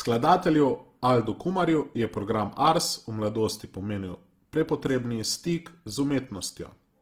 Skladatelju Aldu Kumarju je program Ars v mladosti pomenil prepotrebni stik z umetnostjo.